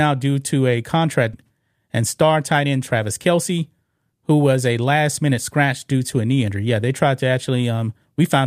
out due to a contract and star tight end Travis Kelce, who was a last minute scratch due to a knee injury. Yeah, they tried to actually, um, we found